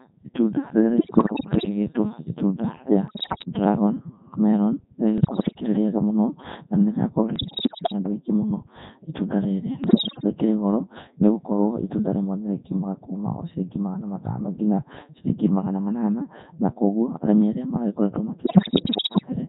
Itunda rĩrĩa rĩgĩkoragwo rĩgĩgĩtwo itunda rĩa Dragon Melon rĩgĩkoragwo rĩkĩrĩ rĩega mũno na nĩ rĩrakorwo rĩkĩrĩmwo nĩ andũ aingĩ mũno itunda rĩrĩ narĩo rĩkĩrĩ goro nĩgũkorwo itunda rĩmwe nĩ rĩkĩumaga o kuma ciringi magana matano nginya ciringi magana mana na koguo arĩmi arĩa makoretwo makĩrĩhande haũ kambere